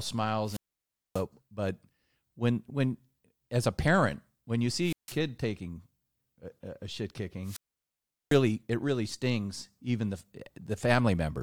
smiles but when when as a parent, when you see kid taking a, shit kicking, really it really stings even the the family members.